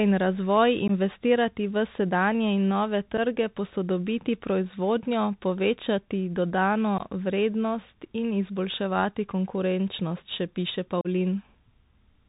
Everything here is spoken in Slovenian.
in razvoj, investirati v sedanje in nove trge, posodobiti proizvodnjo, povečati dodano vrednost in izboljševati konkurenčnost, še piše Pavlin.